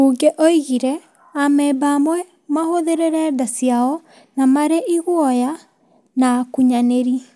oigire amemba amwe mahũthĩrĩre nda ciao na marĩ iguoya na akunyanĩri ,